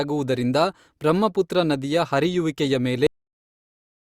ಕರಗುವುದರಿಂದ ಬ್ರಹ್ಮಪುತ್ರ ನದಿಯ ಹರಿಯುವಿಕೆಯ ಮೇಲೆ